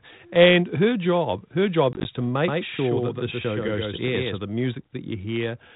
And her job, her job is to make sure that this show goes to air. So the music that you hear,